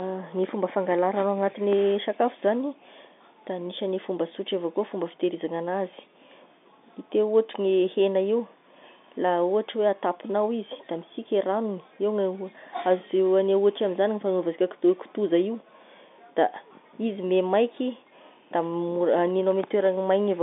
Gny fomba fangala ragno agnatigne sakafo zagny, da agnisane fomba sotry avao kao fomba fitehirizagna anazy, hinteo ohatry ny hena io la ohatry hoe atapignao izy da misika e ragnony, io gna io azo alaigne ohatra amin'izagny fagnaovansika kitoza io, da izy memaiky da mora amegnao amin'ny toeragny maigny avy